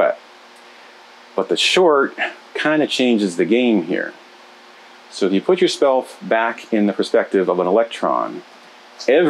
But the short kind of changes the game here. So if you put yourself back in the perspective of an electron,